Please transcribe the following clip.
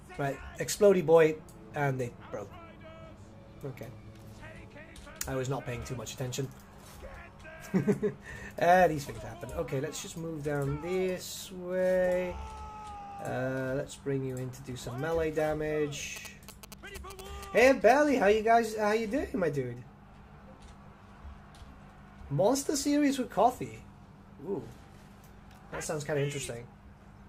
Right, explodey boy, and they broke. Okay. I was not paying too much attention. Eh, these things happen. Okay, let's just move down this way. Uh, let's bring you in to do some melee damage. Hey, Belly, how you guys? How you doing, my dude? Monster series with coffee. Ooh, that sounds kind of interesting.